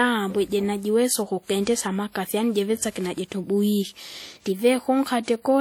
ilambo iji najiwesa ukukendesya amakasi yaani jivisake najitobwihe, ndivika unkate gula